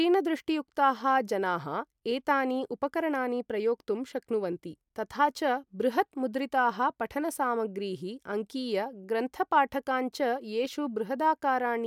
क्षीणदृष्टियुक्ताः जनाः एतानि उपकरणानि प्रयोक्तुं शक्नुवन्ति तथा च बृहत् मुद्रिताः पठन सामग्रीः, अङ्कीय ग्रन्थ पाठकान् च, येषु बृहदाकाराणि